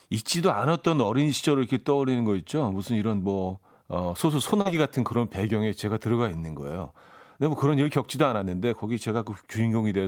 잊지도 않았던 어린 시절을 이렇게 떠올리는 거 있죠. 무슨 이런 뭐, 어, 소수 소나기 같은 그런 배경에 제가 들어가 있는 거예요. 근데 뭐 그런 일 겪지도 않았는데 거기 제가 그 주인공이